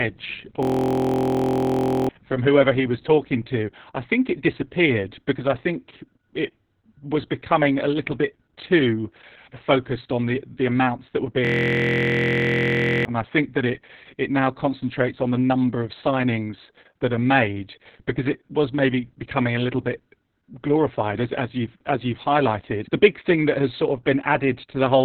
hedge from whoever he was talking to. I think it disappeared because I think it was becoming a little bit too focused on the the amounts that were being and I think that it it now concentrates on the number of signings that are made because it was maybe becoming a little bit glorified as, as you've as you've highlighted the big thing that has sort of been added to the